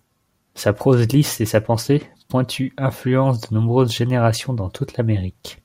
Sa prose lisse et sa pensée pointue influencent de nombreuses générations dans toute l'Amérique.